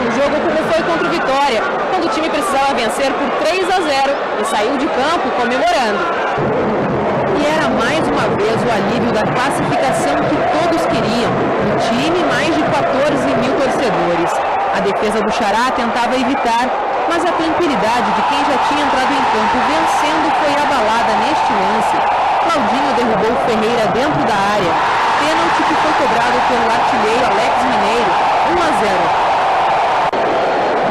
um jogo como foi contra o Vitória, quando o time precisava vencer por 3 a 0 e saiu de campo comemorando e era mais uma vez o alívio da classificação que todos queriam. No time, mais de 14 mil torcedores. A defesa do Xará tentava evitar mas a tranquilidade de quem já tinha entrado em campo vencendo foi abalada neste lance. Claudinho derrubou Ferreira dentro da área. Pênalti que foi cobrado pelo artilheiro Alex Mineiro,